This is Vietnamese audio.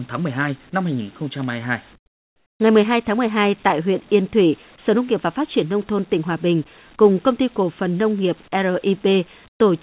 tháng 12 năm 2022. Ngày 12 tháng 12 tại huyện Yên Thủy, Sở Nông nghiệp và Phát triển Nông thôn tỉnh Hòa Bình cùng Công ty Cổ phần Nông nghiệp RIP tổ